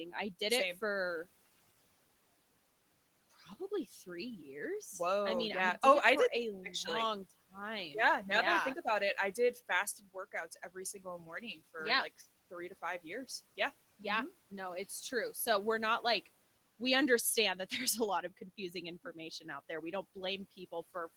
Yep. I did Same. it for probably three years. Whoa. I mean, yeah. Oh, I oh, I did a actually. long time. Yeah. Now yeah. that I think about it, I did fasted workouts every single morning for yeah. like three to five years. Yeah. Yeah. Mm-hmm. No, it's true. So we're not like, we understand that there's a lot of confusing information out there. We don't blame people for